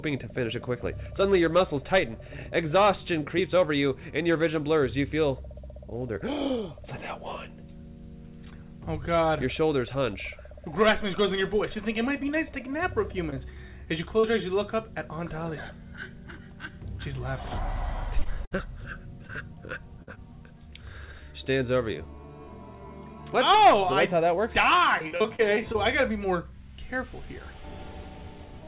hoping to finish it quickly. Suddenly, your muscles tighten. Exhaustion creeps over you, and your vision blurs. You feel older. it's like that one. Oh, God. Your shoulders hunch. Grasping grows in your voice. You think it might be nice to take a nap for a few minutes. As you close your eyes, you look up at Aunt Dahlia. She's laughing. she stands over you. What? Oh, so that's I how that works. Died. Okay, so I gotta be more careful here.